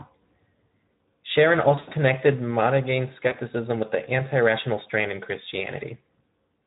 Charron also connected Montaigne's scepticism with the anti-rational strand in Christianity.